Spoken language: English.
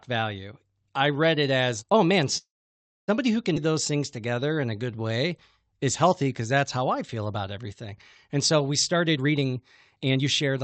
value. I read it as, oh man, somebody who can those things together in a good way is healthy because that's how I feel about everything. And so we started reading and you shared